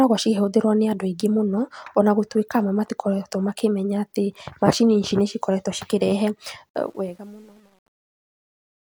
cikĩhũthĩrwo nĩ andũ aingĩ mũno, ona gũtuĩka amwe matikoretwo makĩmenya atĩ macini ici nĩ cikoretwo cikĩrehe wega mũno, maũndũ maingĩ mega marĩa